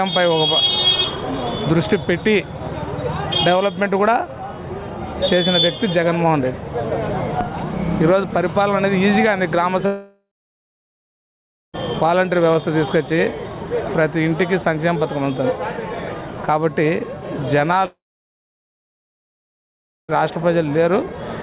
ఒక దృష్టి పెట్టి డెవలప్మెంట్ కూడా చేసిన వ్యక్తి జగన్మోహన్ రెడ్డి ఈరోజు పరిపాలన అనేది ఈజీగా ఉంది గ్రామ వాలంటీర్ వ్యవస్థ తీసుకొచ్చి ప్రతి ఇంటికి సంక్షేమ పథకం ఉంటుంది కాబట్టి జనాలు రాష్ట్ర ప్రజలు లేరు